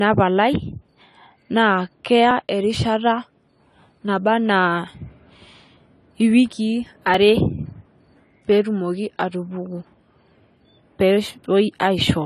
mpalai naa keaa erishata nabaa ena iwikii are pee etumoki atupuku pee aishoo